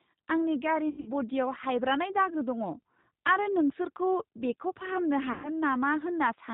आंनि गारिनि ब'डिआव हायब्रानाय दागो दङ, आरो नोंसोरखौ बेखौ फाहामनो हागोन नामा होन्ना